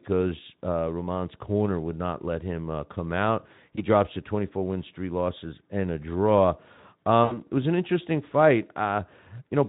because uh, Roman's corner would not let him uh, come out. He drops to 24 wins, three losses, and a draw. Um, it was an interesting fight. Uh, you know,